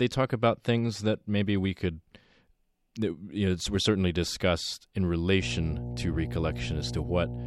they talk about things that maybe we could, that, you know, we're certainly discussed in relation to recollection as to what